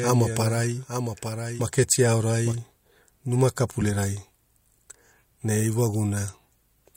aniana, ano mapararai, maketi aorai numa kapulerai ne ewaguna,